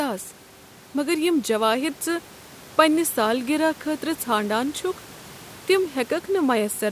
مگر یم جواہر ژٕ پننہ سالگرہ خٲطرٕ ژھانڈان چھُکھ تم ہیککھ نہ میسر